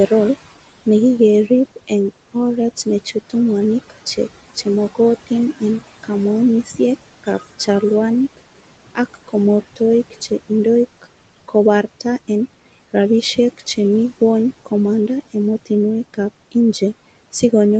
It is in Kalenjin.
peterol, nekikerib en oret nechutu mwanik chemokotin en komounisiek ab chalwanik ak komortoik che indoi kobarta en rabishek chemi gwony komanda emotinwek ab inje sikonyor